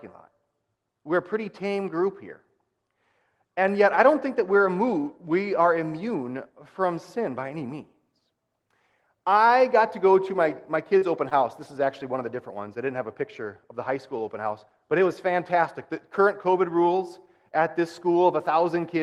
lot. We're a pretty tame group here. And yet, I don't think that we're immu- we are immune from sin by any means. I got to go to my, my kids' open house. This is actually one of the different ones. I didn't have a picture of the high school open house, but it was fantastic. The current COVID rules at this school of 1,000